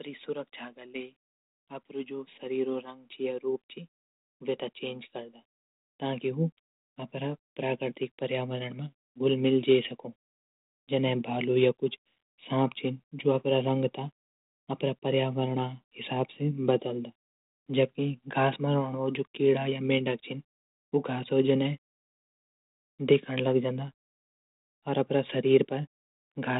सुरक्षा लेकी अपड शरीर रंग च या रूप च वे थे चैंज करदा। ताकि उ अपडा पर्यावरण मा घुल मिल जै सकदू। जनकि जू भालू या सांप छन जू अपडा रंग थै पर्यावरण हिसाब से बदलद। जबकि घास मा रैंणू वाला कीडा। मेढक छन उ घास जनो दिखण रैंदिन। और अपड शरीर पर